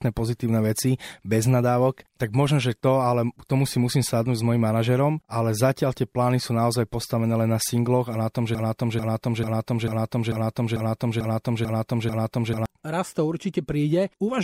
pozitívne veci, bez nadávok, tak možno, že to, ale k tomu si musím sadnúť s mojim manažerom, ale zatiaľ tie plány sú naozaj postavené len na singloch a na tom, že raz to určite príde. Uvažoval